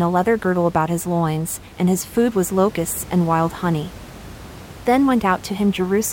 a leather girdle about his loins, and his food was locusts and wild honey then went out to him Jerusalem,